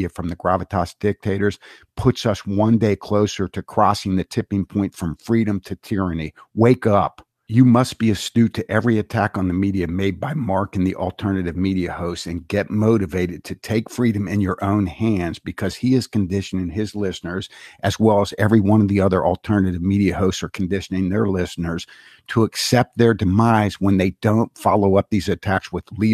from the gravitas dictators puts us one day closer to crossing the tipping point from freedom to tyranny. Wake up. You must be astute to every attack on the media made by Mark and the alternative media hosts and get motivated to take freedom in your own hands because he is conditioning his listeners, as well as every one of the other alternative media hosts are conditioning their listeners to accept their demise when they don't follow up these attacks with